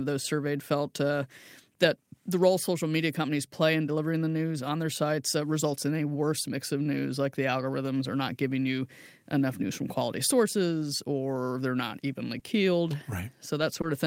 of those surveyed felt uh, the role social media companies play in delivering the news on their sites uh, results in a worse mix of news, like the algorithms are not giving you enough news from quality sources or they're not evenly keeled. Right. So that sort of